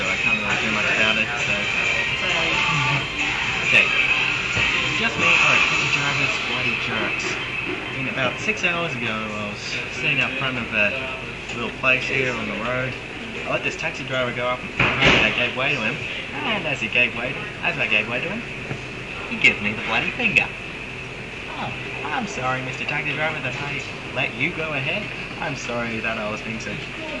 I can't really do much about it. So, okay. Just me. Alright, busy drivers, bloody jerks. And about six hours ago, I was sitting out front of a little place here on the road. I let this taxi driver go up and I gave way to him. And as he gave way, as I gave way to him, he gave me the bloody finger wow, I'm sorry, Mr. Taxi Driver, that I let you go ahead. I'm sorry that I was being so uh,